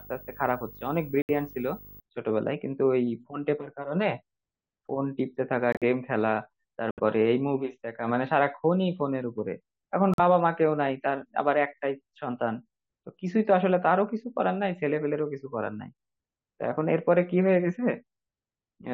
আস্তে আস্তে খারাপ হচ্ছে অনেক ব্রিলিয়ান্ট ছিল ছোটবেলায় কিন্তু ওই ফোন টেপার কারণে ফোন টিপতে থাকা গেম খেলা তারপরে এই মুভিজ দেখা মানে সারাক্ষণই ফোনের উপরে এখন বাবা মা কেউ নাই তার আবার একটাই সন্তান তো কিছুই তো আসলে তারও কিছু করার নাই ছেলে পেলেরও কিছু করার নাই তো এখন এরপরে কি হয়ে গেছে